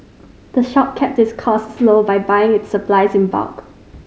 the shop kept its costs low by buying its supplies in bulk